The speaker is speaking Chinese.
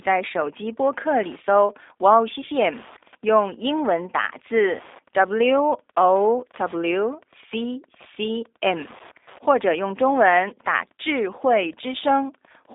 在手机播客里搜 WOWCCM，用英文打字 W O W C C M，或者用中文打“智慧之声”